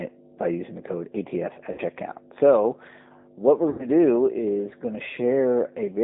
it by using the code ATF at checkout. So what we're to do is going to share a